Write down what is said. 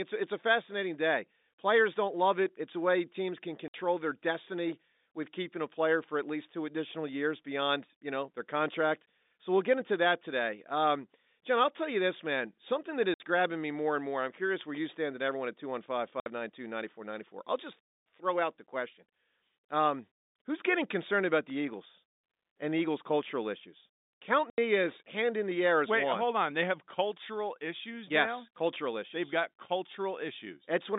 it's, it's a fascinating day. Players don't love it. It's a way teams can control their destiny with keeping a player for at least two additional years beyond, you know, their contract. So we'll get into that today. Um, John, I'll tell you this, man. Something that is grabbing me more and more. I'm curious where you stand at everyone at 215 592 9494. I'll just throw out the question um, Who's getting concerned about the Eagles and the Eagles' cultural issues? Count me as hand in the air as Wait, one. hold on. They have cultural issues yes, now? cultural issues. They've got cultural issues. That's what